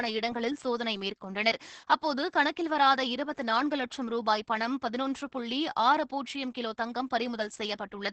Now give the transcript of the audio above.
இடங்களில் சோதனை மேற்கொண்டனர் அப்போது கணக்கில் வராத இருபத்தி நான்கு லட்சம் ரூபாய் பணம் பதினொன்று புள்ளி ஆறு பூஜ்ஜியம் கிலோ தங்கம் பறிமுதல் செய்யப்பட்டுள்ளது